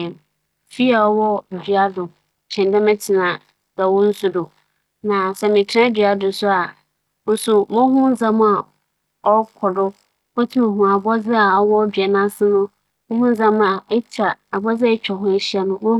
m'egya